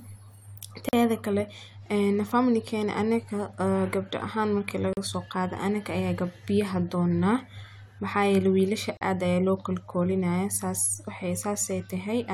tedakale anaga gebda axan marki lagaso qado aya biyaxadona maxa yele wilasha aad aya lookolkolinaya sas ay taxay